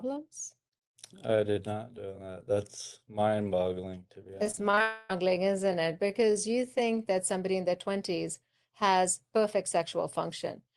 problems? I did not know that. That's mind boggling, to be honest. It's mind boggling, isn't it? Because you think that somebody in their 20s has perfect sexual function.